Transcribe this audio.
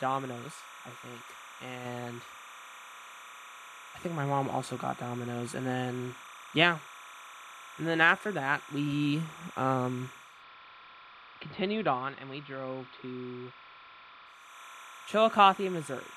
Domino's, I think, and I think my mom also got Domino's. And then yeah, and then after that we um continued on and we drove to Chillicothe, Missouri.